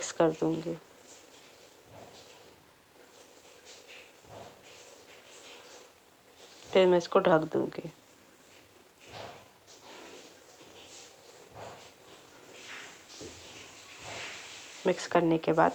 कर दूंगी फिर मैं इसको ढक दूंगी मिक्स करने के बाद